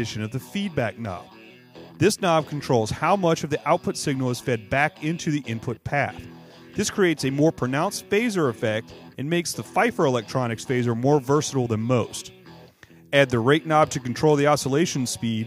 addition of the feedback knob. This knob controls how much of the output signal is fed back into the input path. This creates a more pronounced phaser effect and makes the Pfeiffer Electronics phaser more versatile than most. Add the rate knob to control the oscillation speed,